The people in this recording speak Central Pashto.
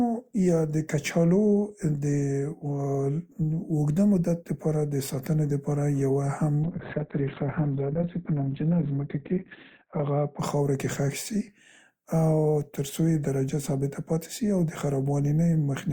یا د کچالو دا ا ا اوږده مدت د پاره د ساتنې د پاره یوه هم طریقه هم دا ده څې هغه په نمجنه مځکه کې هغه په خاوره کې خښ سي او تر څو یې درجه ثابته پاتې سي او د خرابوالي نه یې مخنیوي